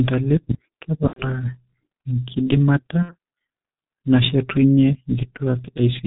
intalip keponaa enkidimata neshetunyie inkituak ICP.